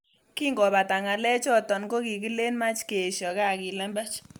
Kingobata ngalechoto kokikilen mach keesho kaa kilembech